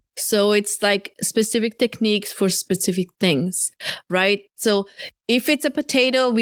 So it's like specific techniques for specific things, right? So if it's a potato, we